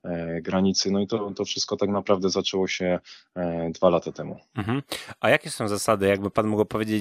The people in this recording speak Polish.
e, granicy. No i to, to wszystko tak naprawdę zaczęło się dwa lata temu. Mhm. A jakie są zasady? Jakby pan mógł powiedzieć,